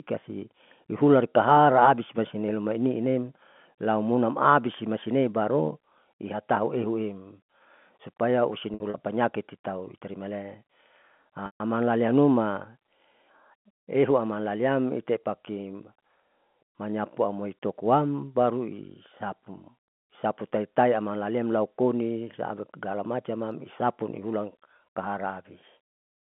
sikasi ihulan likahara abis loisine mailumanim la aumunam abise maisine baru ihatau ehuem supaya useulapanyaki titau rimale amam lalin amnuma euamalaliam eute paki manyapu amoi tokoam baruisapu sapu tai tai amanlalem taukoni siabisgalamacam sapu ihulan kahara abi.